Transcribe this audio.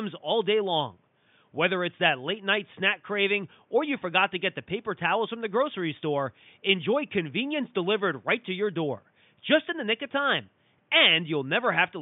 all day long. Whether it's that late night snack craving or you forgot to get the paper towels from the grocery store, enjoy convenience delivered right to your door, just in the nick of time, and you'll never have to